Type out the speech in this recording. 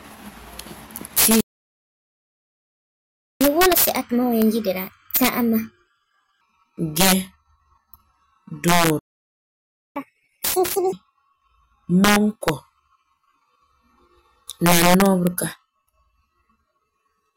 Tiisi wala si'a ti mam wan nyaŋɛ yi de la; tã'ama, gɛa, duurɔ, sinsibi, mɔnkɔ, nanɔberega,